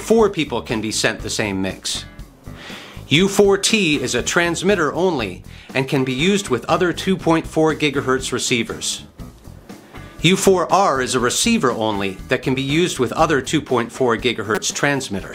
four people can be sent the same mix. U4T is a transmitter only and can be used with other 2.4 GHz receivers. U4R is a receiver only that can be used with other 2.4 GHz transmitters.